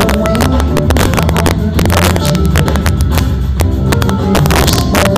you